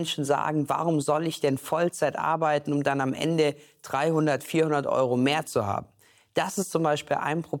Menschen sagen, warum soll ich denn Vollzeit arbeiten, um dann am Ende 300, 400 Euro mehr zu haben? Das ist zum Beispiel ein